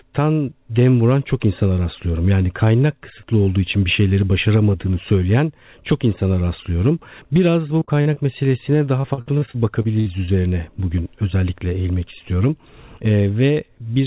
dem vuran çok insana rastlıyorum. Yani kaynak kısıtlı olduğu için bir şeyleri başaramadığını söyleyen çok insana rastlıyorum. Biraz bu kaynak meselesine daha farklı nasıl bakabiliriz üzerine bugün özellikle eğilmek istiyorum. Ee, ve bir